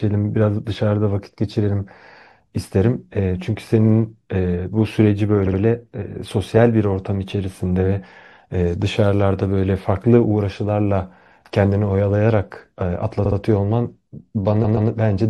içelim, biraz dışarıda vakit geçirelim isterim. Ee, çünkü senin e, bu süreci böyle e, sosyal bir ortam içerisinde ve e, dışarılarda böyle farklı uğraşılarla kendini oyalayarak e, atlatıyor olman bana bence